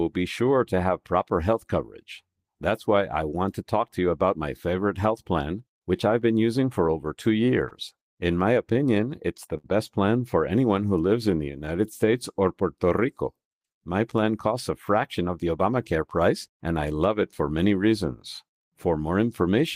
be sure to have proper health coverage. That's why I want to talk to you about my favorite health plan, which I've been using for over two years. In my opinion, it's the best plan for anyone who lives in the United States or Puerto Rico. My plan costs a fraction of the Obamacare price, and I love it for many reasons. For more information,